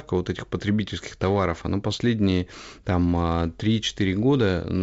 вот этих потребительских товаров, она последние там 3-4 а, года